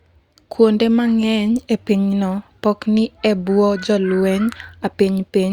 kuonde mang'eny e pinyno pok ni e bwo jolwenj apiny piny